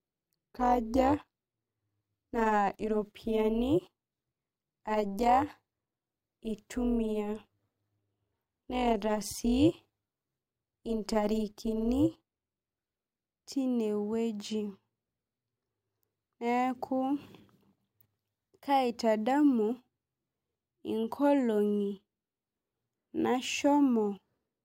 kaja na iropiyiani aja itumia. Neeta si intarikini tinewueji. Neeku kaitadamu inkolong'i nashomo